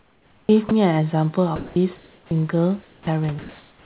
give me an example of this single parents